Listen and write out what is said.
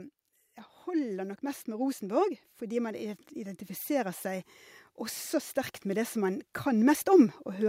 jeg holder nok mest med Rosenborg, fordi man iet identifiserer seg også sterkt med det som man kan mest om og